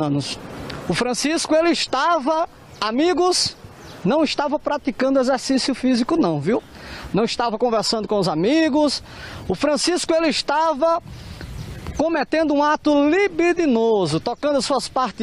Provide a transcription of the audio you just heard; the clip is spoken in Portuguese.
anos. O Francisco, ele estava, amigos, não estava praticando exercício físico não, viu? Não estava conversando com os amigos. O Francisco, ele estava cometendo um ato libidinoso, tocando suas partes